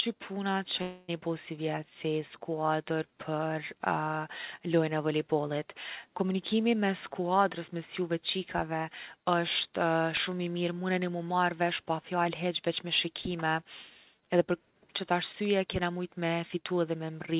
puna që bo sivjet si skuadër për lojën e volejbollit. Komunikimi mes skuadrës, mes juve qikave osht shumë i mirë, muneni mu marrë vesh pa fjalë hiq veq me shikimë. Edhe për qët arsyje kena mujt me fitu edhe me mrri